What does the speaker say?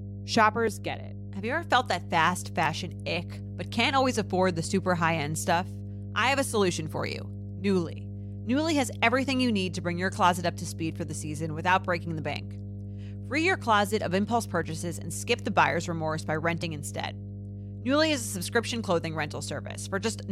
Shoppers get it. Have you ever felt that fast fashion ick, but can't always afford the super high end stuff? I have a solution for you Nuuly. Nuuly has everything you need to bring your closet up to speed for the season without breaking the bank. Free your closet of impulse purchases and skip the buyer's remorse by renting instead. Nuuly is a subscription clothing rental service. For just